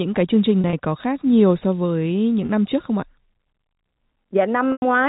những cái chương trình này có khác nhiều so với những năm trước không ạ? Dạ năm ngoái